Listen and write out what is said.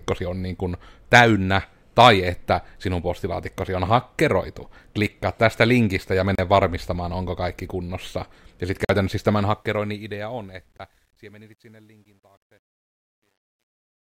on niin kuin täynnä, tai että sinun postilaatikkosi on hakkeroitu. Klikkaa tästä linkistä ja mene varmistamaan, onko kaikki kunnossa. Ja sitten käytännössä siis tämän hakkeroinnin idea on, että siihen menisit sinne linkin taakse, sie klikkaat sen